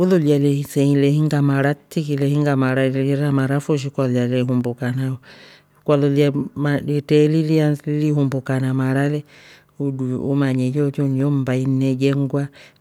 lolya vehisa, vehinga mara triki vehinga mara vehira mara fo shi kwalolya ve humbuka nayo kwalolya ma- ni itreye liliansa ihumbuka na mara le ujue umanye choocho niyo mmba inejengwa